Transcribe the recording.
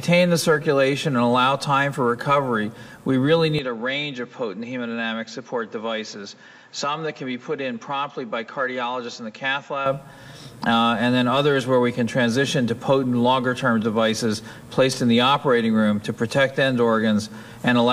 maintain the circulation and allow time for recovery, we really need a range of potent hemodynamic support devices, some that can be put in promptly by cardiologists in the cath lab, uh, and then others where we can transition to potent longer-term devices placed in the operating room to protect end organs and allow